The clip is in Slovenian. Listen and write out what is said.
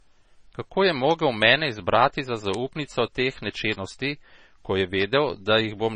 Kako je mogel mene izbrati za zaupnico teh nečednosti, ko je vedel, da jih bom